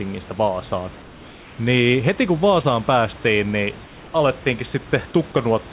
Helsingistä Vaasaan, niin heti kun Vaasaan päästiin, niin alettiinkin sitten tukkanuottaisille